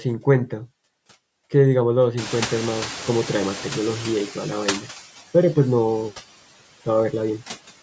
doscientos cincuenta que digamos la 250 es más como trae más tecnología y toda la vaina. Pero pues no te va a verla bien.